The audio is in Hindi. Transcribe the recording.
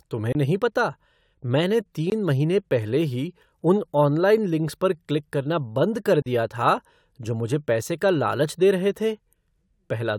तुम्हें नहीं पता मैंने तीन महीने पहले ही उन ऑनलाइन लिंक्स पर क्लिक करना बंद कर दिया था जो मुझे पैसे का लालच दे रहे थे? पहला